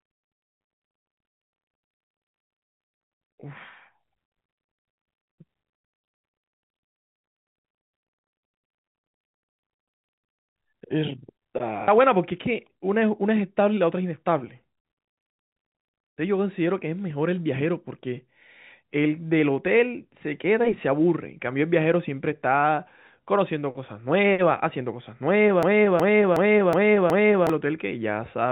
Uf, es- ah. buena porque es que una es, una es estable y la otra es inestable. Entonces yo considero que es mejor el viajero porque el del hotel se queda y se aburre. En cambio, el viajero siempre está conociendo cosas nuevas, haciendo cosas nuevas, del hotel que ya sabe